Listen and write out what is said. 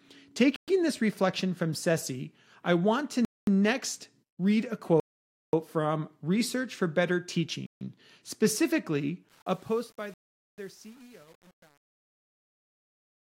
Taking this reflection from Ceci, I want to next read a quote from Research for Better Teaching, specifically a post by their CEO and founder, John Saphier,